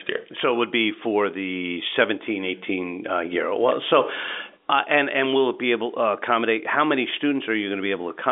year. So it would be for the 17, 18 uh, year. Well, so, uh, and, and will it be able to uh, accommodate, how many students are you going to be able to